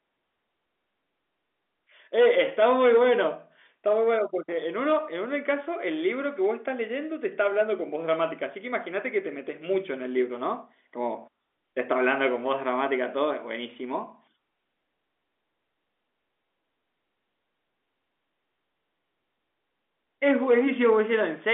Eh, está muy bueno, está muy bueno, porque en uno, en un caso, el libro que vos estás leyendo te está hablando con voz dramática, así que imagínate que te metes mucho en el libro, ¿no? Como te está hablando con voz dramática todo, es buenísimo. Es buenísimo, vos decís, en serio,